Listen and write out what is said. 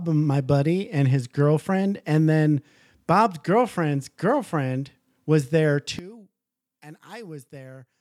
my buddy, and his girlfriend, and then Bob's girlfriend's girlfriend was there too, and I was there,